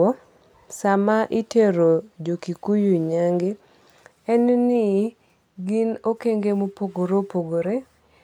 sama itero jo Kikuyu e nyange en ni gin okenge mopogore opogore.